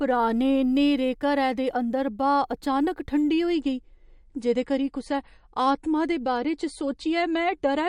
पुराने न्हेरे घरै दे अंदर ब्हा अचानक ठंडी होई गेई, जेह्‌दे करी कुसै आतमा दे बारे च सोचियै में डरै